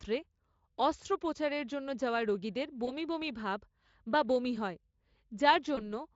অস্ত্রোপচারের জন্য যাওয়া রোগীদের বমি বমি ভাব বা বমি হয় যার